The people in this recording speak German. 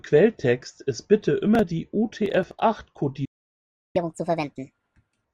Quelltext ist bitte immer die UTF-acht-Kodierung zu verwenden.